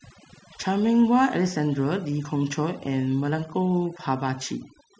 Chan Meng Wah Alexander Lee Khoon Choy and Milenko Prvacki